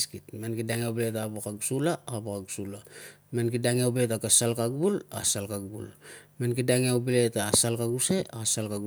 maskit. Man ki dang iau bilege ta kag wuak kag sula, kag wuak kag sula. Man ki dang iau bileke ta a sal kag vul, a sal kag vul. Man ki dang iau bile ta a sal kag use